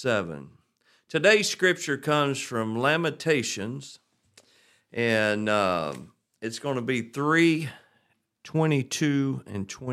Today's scripture comes from Lamentations, and um, it's going to be 3 22 and